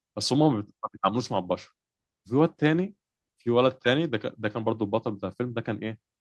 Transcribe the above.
بس هم ما بيت- ما بيتعاملوش مع البشر في واد تاني في ولد تاني ده كان- ده كان برضو البطل بتاع الفيلم ده كان ايه